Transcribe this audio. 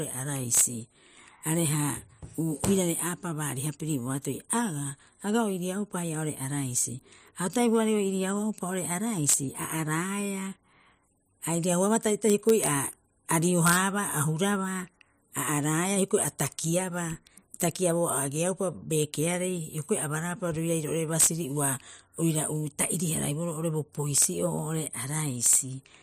araisi. Areha uu oirare aapa baarihapiri boatoi, agaa- agaa au o iriaupa haia oo'ore araisi. Ha o taebuoarei oiri'auapa oo'ore araisi a araiaea, a iriauabea tariata hioko'i a ariohaabaa, a hurabaa a araaea hiokoi a takaiabaa o takiabouba o takiabouba o ageaupa beekearei hiokoi abaraapa roiroi roo'ore basiri ua oira uu ta'iriharaiboro oo'ore bo poisi'oo oo'ore araisi.